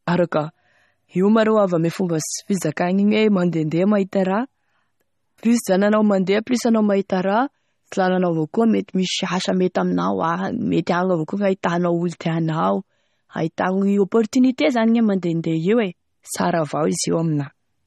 Sara ka, io maro avy ame fomba fizakagny igny hoe mandehandeha mahita raha, plus zany anao mandeha plus anao mahita raha sy lalanao avao koa mety misy asa mety aminao agny, mety agny avao koa gn'ahitanao olo tianao, ahitanao opportunité zany gne mandehandeha io e, sara avao izy io amina.